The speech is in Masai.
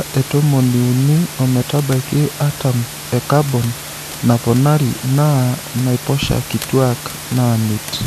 e tomoniuini ometabaiki artam e kabon naponari naa naiposha kituak naamit.